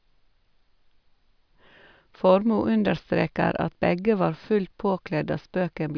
Formoe understreker at begge var fullt påkledd da spøken